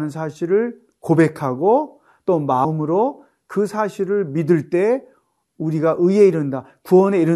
사실을 고백하고 또 마음으로 그 사실을 믿을 때 우리가 의에 이른다, 구원에